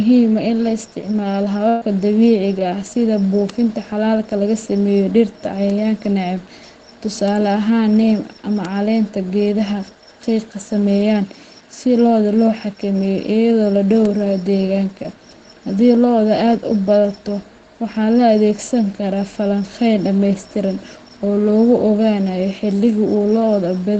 muhiim ah in la isticmaalo hababka dabiiciga ah sida buufinta xalalka laga sameeyo dhirta cayayaanka neceb, tusaale ahaan, neem ama caleenta geedaha qiiqa sameeya, si lodda loo xakameeyo iyadoo la dhowrayo deegaanka. Haddii loddu uu aad u bato, waxaa la adeegsan karaa falanqeyn dhammaystiran oo lagu ogaanayo xilliga uu loddu